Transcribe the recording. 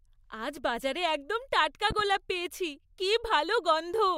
আজ বাজারে একদম টাটকা গোলাপ পেয়েছি। কি ভালো গন্ধ।